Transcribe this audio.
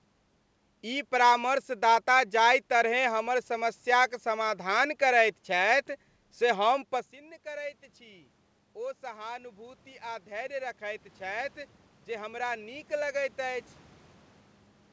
ई परामर्शदाता जाहि तरहे हमर समस्याक समाधान करैत छथि से हम पसिन्न करैत छी। ओ सहानुभूति आ धैर्य रखैत छथि जे हमरा नीक लगैत अछि।